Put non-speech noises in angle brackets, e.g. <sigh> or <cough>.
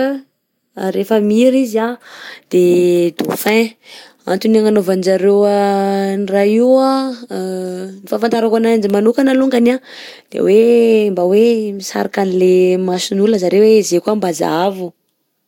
<hesitation> rehefa mihira izy anh de dauphin. _x000D_ Antony agnanaovan-jareo <hesitation> an'ny raha io anh <hesitation> ny fahafantarako ananjy maanokagna alongany anh de hoe mba hoe misarika an'lay mason'olona zareo hoe zahay koa mba zahavo.